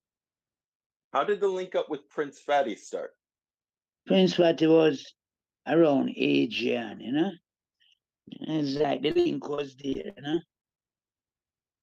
How did the link up with Prince Fatty start? Prince Fatty was around age, you know? It's like the link was there, you know?